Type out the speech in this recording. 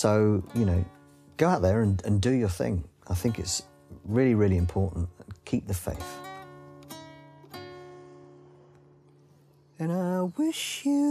So you know, go out there and, and do your thing. I think it's really, really important. Keep the faith. And I wish